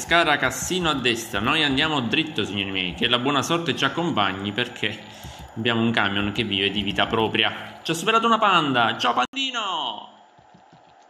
Pescara Cassino a destra. Noi andiamo dritto, signori miei, che la buona sorte ci accompagni perché Abbiamo un camion che vive di vita propria. Ci ha superato una panda. Ciao pandino!